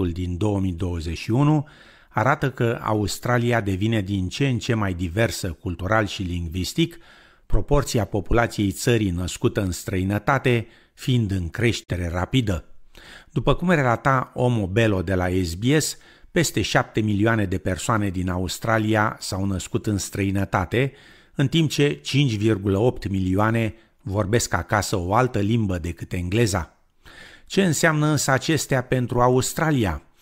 din 2021 arată că Australia devine din ce în ce mai diversă cultural și lingvistic, proporția populației țării născută în străinătate fiind în creștere rapidă. După cum relata Omo Belo de la SBS, peste 7 milioane de persoane din Australia s-au născut în străinătate, în timp ce 5,8 milioane vorbesc acasă o altă limbă decât engleza. Ce înseamnă însă acestea pentru Australia?